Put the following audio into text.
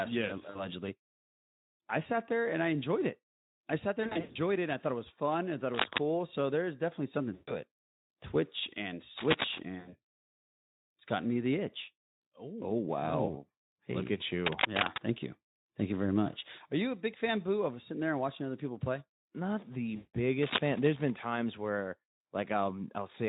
yes. allegedly, I sat there and I enjoyed it. I sat there and I enjoyed it. I thought it was fun. I thought it was cool. So there's definitely something it. Twitch and Switch and it's gotten me the itch. Oh, oh wow. Oh, hey. Look at you. Yeah. Thank you. Thank you very much. Are you a big fan, Boo, of sitting there and watching other people play? Not the biggest fan. There's been times where like um, I'll say